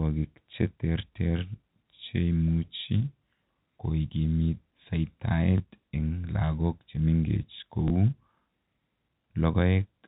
cheterter cheimuchi kokimit seitaet eng lakok chemengech, kou lokoek,